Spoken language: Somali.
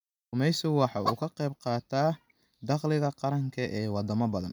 Kalluumaysigu waxa uu ka qayb qaataa dakhliga qaranka ee wadamo badan.